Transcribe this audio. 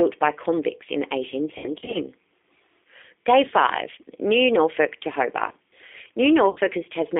built by convicts in 1817. Day 5 New Norfolk to Hobart. New Norfolk is